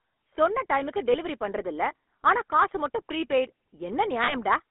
சொன்ன டைமுக்கு டெலிவரி பண்றது இல்ல ஆனா காசு மட்டும் ப்ரீபெய்ட், என்ன நியாயம் டா?